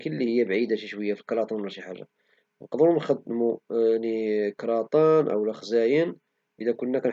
لي هي بعيدة نسبيا في كراطن أو خزاين إذا كنا